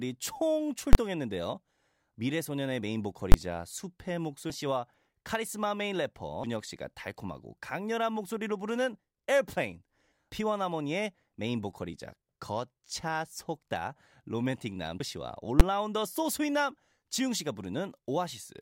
총 출동했는데요. 미래소년의 메인 보컬이자 숲의 목소리 씨와 카리스마 메인 래퍼 준혁 씨가 달콤하고 강렬한 목소리로 부르는 에어플레인. 피원 하모니의 메인 보컬이자 거차 속다 로맨틱남 씨와 올라운더 소수인남 지웅 씨가 부르는 오아시스